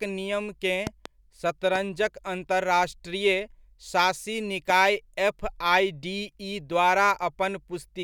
नियमकेँ शतरञ्जक अन्तर्राष्ट्रीय शासी निकाय एफआइडीइ द्वारा अपन